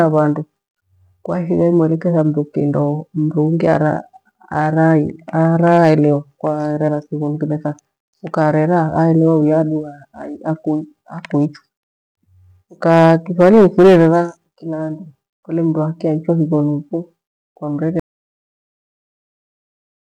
na vandu kwashigha imuelekeza mru kindo mru ungi araelewa kwa rera Kighonu kimetha nkarara aeliwe uya du akuichwa, Kithwahili nifurie irera kila handu kole mni akyaichwa Kighonu pho kwa mrerea